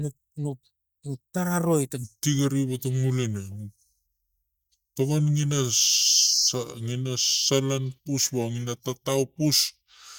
nuk- nuk tarai roi tang tigari vo tang ngulina togon ngina sa ngina sa salan pus vo ngina tatau pus